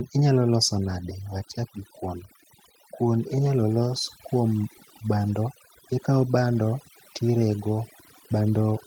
inyalo loso nadi?. We achak gi kuon, kuon inyalo los kuom bando. Ikawo bando, tirego ,bando